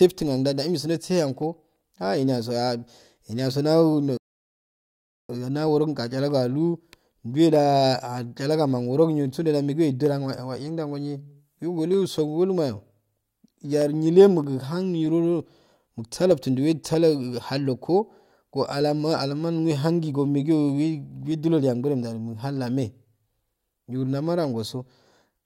nda ndeemiyosoftun eniyanko aha eniyego na worogun am acharago alh nduluse de achalago alu amangu worogun sundda da megogo edodai wachl eni ndanggo nole iyo wula gugogu woi mmayo ya nykma whan nirodo usadufftun ndune saddo hakongo alama alaha whal gi ngo megigo hendudo danlake niro lamar angoso ao adigendo hall